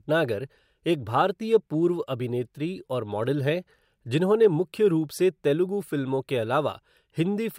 भटनागर एक भारतीय पूर्व अभिनेत्री और मॉडल हैं, जिन्होंने मुख्य रूप से तेलुगु फिल्मों के अलावा हिंदी